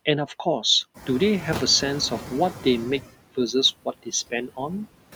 and of course do they have A sense of what they make versus what they spend on